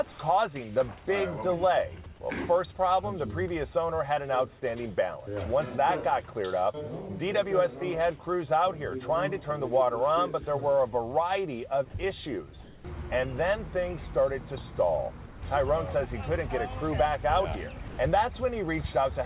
causing the big right, delay? Well, first problem, the previous owner had an outstanding balance. Yeah. Once that got cleared up, DWSD had crews out here trying to turn the water on, but there were a variety of issues. And then things started to stall. Tyrone says he couldn't get a crew back out here. And that's when he reached out to